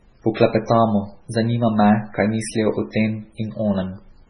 Poklepetamo, zanima me, kaj mislijo o tem in onem.